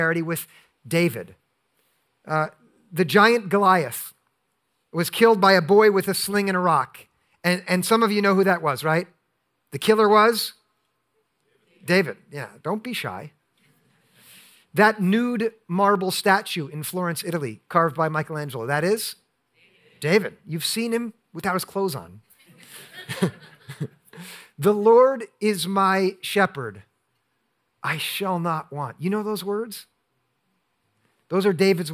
with David. Uh, the giant Goliath was killed by a boy with a sling and a rock. And, and some of you know who that was, right? The killer was David. Yeah, don't be shy. That nude marble statue in Florence, Italy, carved by Michelangelo, that is David. David. You've seen him without his clothes on. The Lord is my shepherd. I shall not want. You know those words? Those are David's